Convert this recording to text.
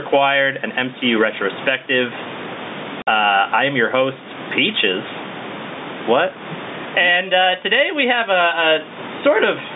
Required, an MCU retrospective. Uh, I am your host, Peaches. What? And uh, today we have a, a sort of